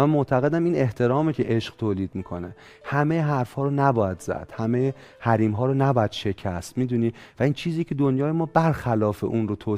و من معتقدم این احترامه که عشق تولید میکنه همه ها رو نباید زد همه حریم ها رو نباید شکست میدونی و این چیزی که دنیای ما برخلاف اون رو توصیه